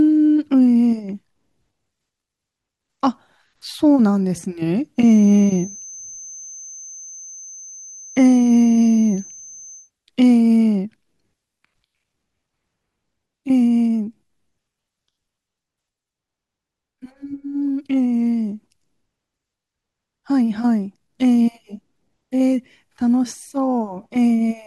んええあそうなんですねええええええええうーんええはいはい。えー、えー、楽しそう。え